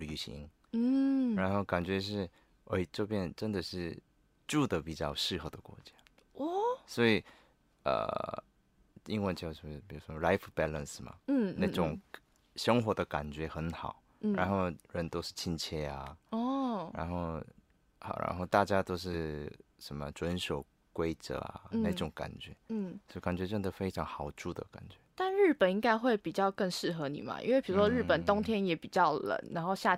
旅行。嗯，然后感觉是，哎，这边真的是住的比较适合的国家。哦，所以，呃。英文叫什么？比如说，life balance 嘛，嗯，那种生活的感觉很好。然后人都是亲切啊。哦。然后，好，然后大家都是什么遵守规则啊，那种感觉。嗯。就感觉真的非常好住的感觉。但日本应该会比较更适合你嘛，因为比如说日本冬天也比较冷，然后夏